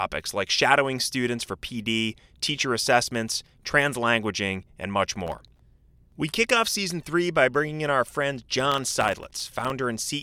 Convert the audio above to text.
topics like shadowing students for PD, teacher assessments, translanguaging, and much more. We kick off season three by bringing in our friend John Seidlitz, founder and